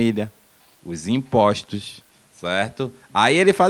família, os impostos, certo? Aí ele faz